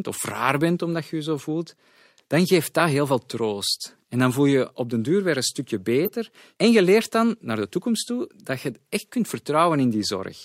of raar bent omdat je je zo voelt, dan geeft dat heel veel troost. En dan voel je op den duur weer een stukje beter. En je leert dan naar de toekomst toe dat je echt kunt vertrouwen in die zorg.